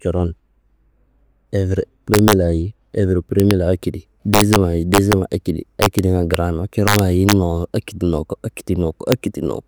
coron hevre premilla ayi, hevre premila akedi, desema ayi desema akedi akedinga kranu coronga ayi nomo akedi noko, akedi noko, akedi noko